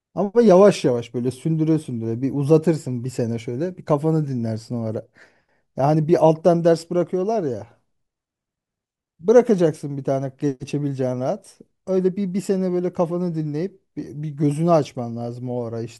Ama yavaş yavaş böyle sündüre sündüre bir uzatırsın bir sene şöyle bir kafanı dinlersin o ara. Yani bir alttan ders bırakıyorlar ya. Bırakacaksın bir tane geçebileceğin rahat. Öyle bir bir sene böyle kafanı dinleyip bir, bir gözünü açman lazım o ara